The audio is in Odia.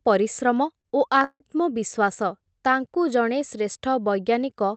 ପରିଶ୍ରମ ଓ ଆତ୍ମବିଶ୍ୱାସ ତାଙ୍କୁ ଜଣେ ଶ୍ରେଷ୍ଠ ବୈଜ୍ଞାନିକ